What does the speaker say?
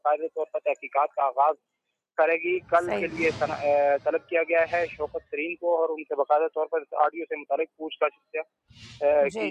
बाकायदे तौर पर तहकीकत का आगाज़ करेगी कल के लिए तलब किया गया है शौकत तरीन को और उनके बाकायदा तौर पर आडियो से मुतालिक पूछताछ की